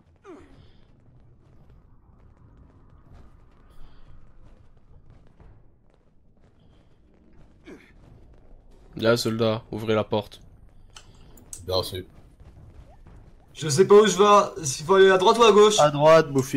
Là, soldat, ouvrez la porte. Bien Je sais pas où je vais, s'il faut aller à droite ou à gauche. À droite, Bouffy.